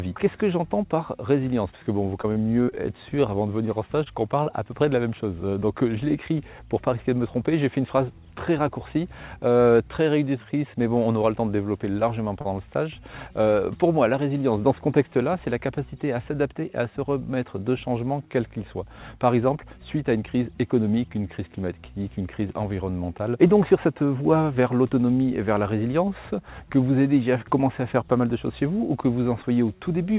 vie. Qu'est-ce que j'entends par résilience parce que bon, vaut quand même mieux être sûr avant de venir en stage qu'on parle à peu près de la même chose. Euh, donc euh, je l'ai écrit pour pas risquer de me tromper, j'ai fait une phrase très raccourci, euh, très réductrice, mais bon, on aura le temps de développer largement pendant le stage. Euh, pour moi, la résilience dans ce contexte-là, c'est la capacité à s'adapter et à se remettre de changements, quels qu'ils soient. Par exemple, suite à une crise économique, une crise climatique, une crise environnementale. Et donc, sur cette voie vers l'autonomie et vers la résilience, que vous ayez déjà commencé à faire pas mal de choses chez vous, ou que vous en soyez au tout début,